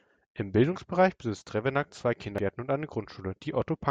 Im Bildungsbereich besitzt Drevenack zwei Kindergärten und eine Grundschule, die